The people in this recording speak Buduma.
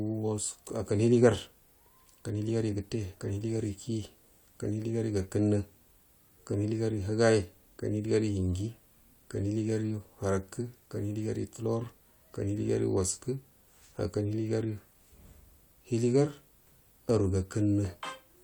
hiligar akkan hiligaryu gətte akkau hiligaryu kii akkan hiligaryu gakənnə akkan hiligaryu higai akkan hiligary hinji akkau hiliganyu harakə akkan hiligaryu tulor akkanhiligaryu waskə akkan hiligayu hiligar aru gakənnə